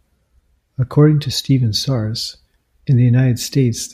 According to Stephen Saris, in the United States there